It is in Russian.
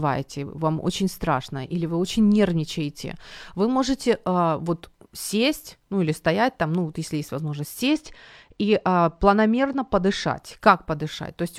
переживаете, вам очень страшно, или вы очень нервничаете, вы можете а, вот сесть, ну или стоять там, ну вот если есть возможность сесть, и планомерно подышать. Как подышать? То есть